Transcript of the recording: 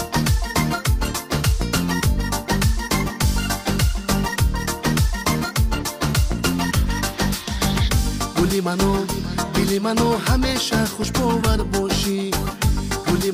мано дили мано ҳамеша хушбовар бошӣ гули